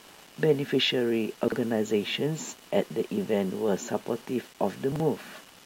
beneficiary organisations at the event were supportive of the move